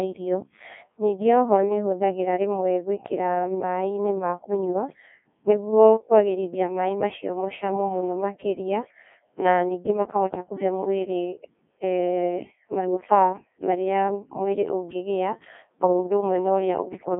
irio. Ningĩ oho nĩhũthagĩra rĩmwe gwĩkĩra maaĩ-inĩ ma kũnyua nĩguo kwagĩrithia maaĩ macio mũcamo mũno makĩria, na ningĩ makahota kũhe mwĩrĩ, manufaa marĩa mwĩrĩ ũngĩgĩa, o ũndũ ũmwe norĩa ũngĩkorwo